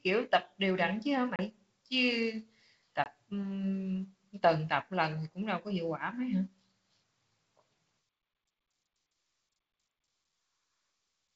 kiểu tập đều đặn chứ hả mày chứ tập ừm, tuần tập lần thì cũng đâu có hiệu quả mấy hả